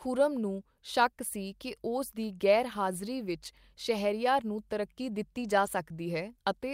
ਖੁਰਮ ਨੂੰ ਸ਼ੱਕ ਸੀ ਕਿ ਉਸ ਦੀ ਗ਼ੈਰ ਹਾਜ਼ਰੀ ਵਿੱਚ, ਸ਼ਹਰਯਾਰ ਨੂੰ ਤਰੱਕੀ ਦਿੱਤੀ ਜਾ ਸਕਦੀ ਹੈ ਅਤੇ